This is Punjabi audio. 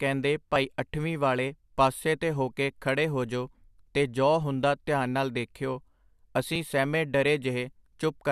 ਕਹਿੰਦੇ ਭਾਈ ਅੱਠਵੀਂ ਵਾਲੇ ਪਾਸੇ ਤੇ ਹੋਕੇ ਖੜ੍ਹੇ ਹੋਜੋ ਤੇ ਜੌ ਹੁੰਦਾ ਧਿਆਨ ਨਾਲ ਦੇਖਿਓ ਅਸੀਂ ਸਹਿਮੇ ਡਰੇ ਜਿਹੇ ਚੁੱਪ